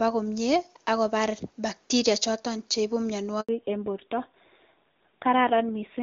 komie akobar bacteria choton cheibu mianwakik en borta kararan mising